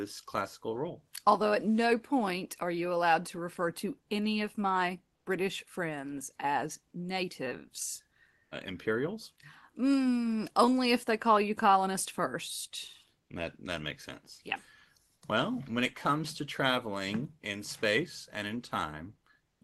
this classical role. Although at no point are you allowed to refer to any of my British friends as natives. Uh, Imperials? Mm, only if they call you colonist first. That that makes sense. Yeah. Well, when it comes to traveling in space and in time,